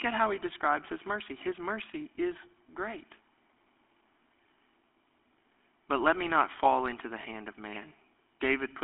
at how He describes His mercy. His mercy is great. But let me not fall into the hand of man. David